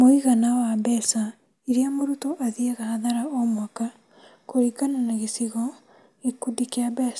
Mũigana wa mbeca iria mũrutwo athiaga hathara o mwaka kũringana na gĩcigo, gĩkundi kĩa mbeca,